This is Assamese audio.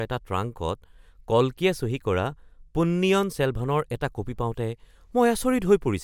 এটা ট্ৰাংকত কল্কিয়ে চহী কৰা পোন্নিয়িন ছেলভানৰ এটা কপি পাওঁতে মই আচৰিত হৈ